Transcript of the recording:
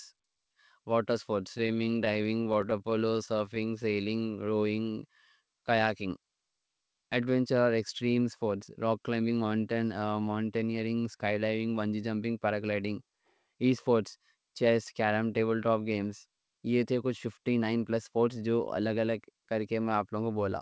واٹر سپورٹس: سوئمنگ، ڈائیونگ، واٹر پولو، سرفِنگ، سیلنگ، روئنگ، کیاکنگ۔ ایڈونچر ایکسٹریم سپورٹس: راک کلائمبنگ، ونجی، ماؤنٹینئرنگ، اسکائی ڈائیونگ، بنجی جمپنگ، پیراگلائڈنگ۔ ای اسپورٹس، چیس، کیرم، ٹیبل ٹاپ گیمز۔ یہ تھے کچھ 59 پلس سپورٹس جو الگ الگ کر کے میں آپ لوگوں کو بولا۔